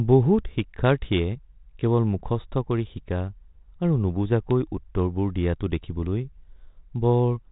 বহুত শিক্ষাৰ্থীয়ে কেৱল মুখস্থ কৰি শিকা আৰু নুবুজাকৈ উত্তৰবোৰ দিয়াটো দেখিবলৈ বৰ